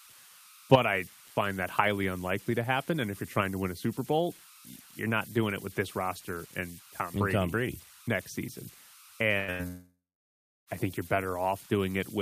But I find that highly unlikely to happen. And if you're trying to win a Super Bowl, you're not doing it with this roster and Tom and Brady, Tom Brady next season. And I think you're better off doing it